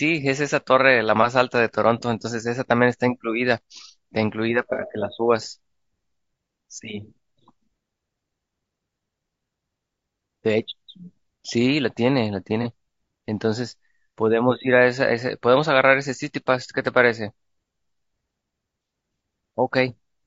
sí, es esa torre la más alta de Toronto, entonces esa también está incluida, está incluida para que la subas. Sí, de hecho, sí, la tiene, la tiene. Entonces, podemos ir a esa, ese, podemos agarrar ese City Pass, ¿qué te parece? Ok,